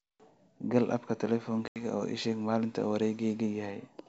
gal app talooyinkayga oo ii sheeg maalinta wareeggaygu yahay